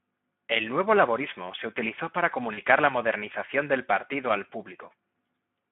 El "Nuevo Laborismo" se utilizó para comunicar la modernización del partido al público.